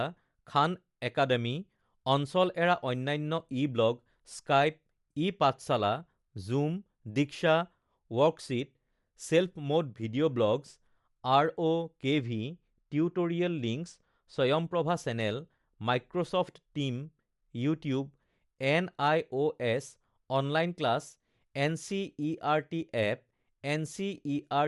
খান Academy, অঞ্চল এৰা অন্যান্য e blog, Skype, e Pathshala, Zoom, Diksha, worksheet, self mode video, blogs, আৰঅ KV, tutorial links, Swayamprabha channel, Microsoft team, YouTube, N I O S online class, NCERT app, NCERT